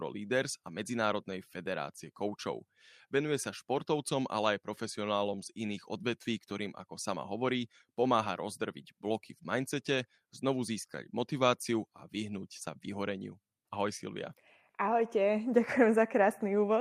Leaders a Medzinárodnej federácie koučov. Venuje sa športovcom, ale aj profesionálom z iných odvetví, ktorým, ako sama hovorí, pomáha rozdrviť bloky v mindsete, znovu získať motiváciu a vyhnúť sa vyhoreniu. Ahoj Silvia. Ahojte, ďakujem za krásny úvod.